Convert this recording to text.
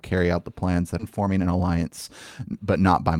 carry out the plans that forming an alliance, but not by